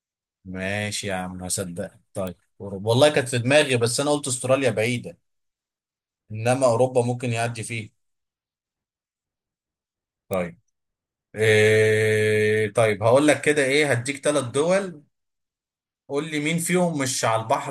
ماشي يا عم هصدق طيب اوروبا والله كانت في دماغي بس انا قلت استراليا بعيده انما اوروبا ممكن يعدي فيه طيب إيه طيب هقول لك كده ايه هديك ثلاث دول قول لي مين فيهم مش على البحر